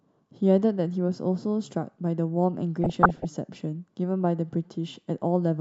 he added that he was also struck by the warm and gracious reception given by the British at all